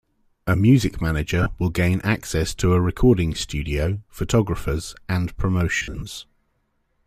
A music manager will gain access to a recording studio, photographers, and promotions.